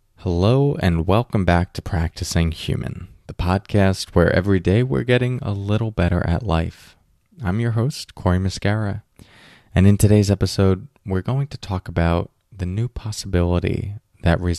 Hello, and welcome back to Practicing Human, the podcast where every day we're getting a little better at life. I'm your host, Corey Muscara, and in today's episode, we're going to talk about the new possibility that